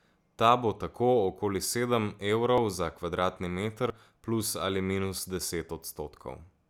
Ta bo tako okoli sedem evrov za kvadratni meter, plus ali minus deset odstotkov.